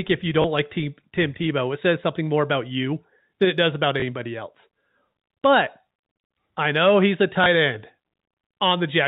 if you don't like Tim Tebow, it says something more about you than it does about anybody else. But I know he's a tight end on the